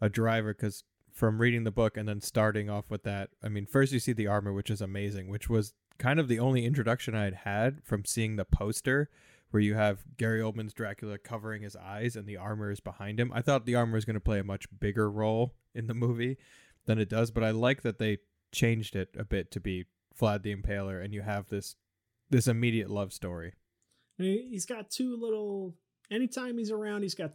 a driver because from reading the book and then starting off with that, I mean, first you see the armor, which is amazing, which was kind of the only introduction I had had from seeing the poster where you have Gary Oldman's Dracula covering his eyes and the armor is behind him. I thought the armor was going to play a much bigger role in the movie, than it does. But I like that they changed it a bit to be Vlad the Impaler, and you have this this immediate love story. he's got two little. Anytime he's around, he's got